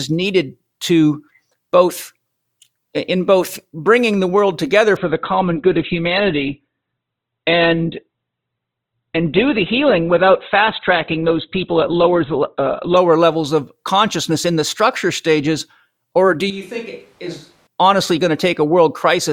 needed to both in both bringing the world together for the common good of humanity and and do the healing without fast tracking those people at lower uh, lower levels of consciousness in the structure stages? Or do you think it is honestly going to take a world crisis